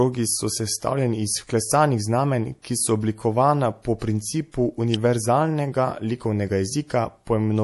krogi so sestavljeni iz vklesanih znamenj, ki so oblikovana po principu univerzalnega likovnega jezika,